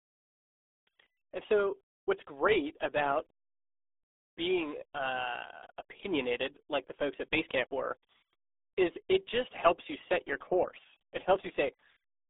And so, what's great about being uh, opinionated, like the folks at Basecamp were, is it just helps you set your course. It helps you say,